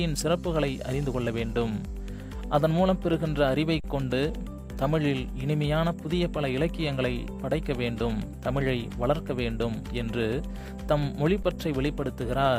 சிறப்புகளை அறிந்து கொள்ள வேண்டும் அதன் மூலம் பெறுகின்ற அறிவை கொண்டு தமிழில் இனிமையான புதிய பல இலக்கியங்களை படைக்க வேண்டும் தமிழை வளர்க்க வேண்டும் என்று தம் மொழி பற்றை வெளிப்படுத்துகிறார்